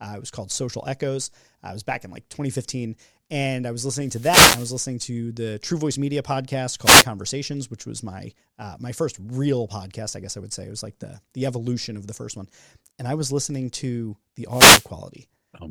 Uh, it was called Social Echoes. Uh, I was back in like 2015, and I was listening to that. I was listening to the True Voice Media podcast called Conversations, which was my uh, my first real podcast. I guess I would say it was like the the evolution of the first one. And I was listening to the audio quality. Oh